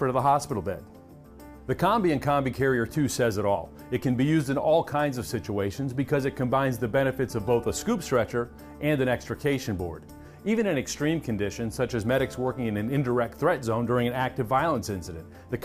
to the hospital bed. The Combi and Combi Carrier 2 says it all. It can be used in all kinds of situations because it combines the benefits of both a scoop stretcher and an extrication board. Even in extreme conditions, such as medics working in an indirect threat zone during an active violence incident, the